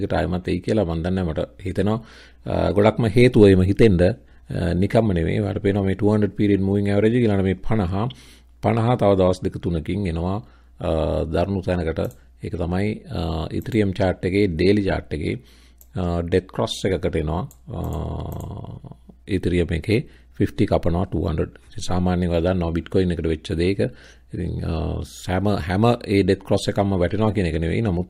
එකට අයමත් ඒ කියලා බඳන්න මට හිතෙනවා ගොඩක්ම හේතුවයම හිතෙන්ට නිකම නෙේ වට පේන මේ 200 පිරින් මුවින් ඇවරජ ලන මේ පණහා පණහා තව දවස් දෙක තුනකින් එනවා දරුණු තැනකට එක තමයි ඉතිරියම් චාට්ටගේ ඩේලි චාට්ටගේ ඩෙත් කොස් එකකට එනවා ඉතිරියම එකේ 50 කපනවා 200 සාමාන්‍ය වදා නොබිට්කොයින් එකට වෙච්ච දෙයක ඉතින් සෑම හැම ඒ ඩෙත් කොස් එකක්ම වැටෙනවා කියන එක නෙවෙයි නමුත්